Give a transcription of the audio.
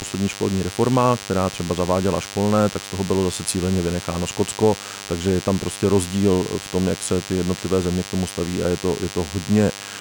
poslední školní reforma, která třeba zaváděla školné, tak z toho bylo zase cíleně vynecháno Skotsko, takže je tam prostě rozdíl v tom, jak se ty jednotlivé země k tomu staví a je to, je to hodně